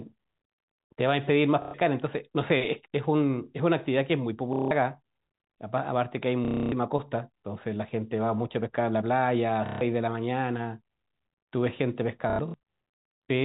te va a impedir más pescar. Entonces, no sé, es, es un, es una actividad que es muy popular acá, apa- aparte que hay muchísima costa, entonces la gente va mucho a pescar a la playa, a 6 de la mañana, tú ves gente pescando,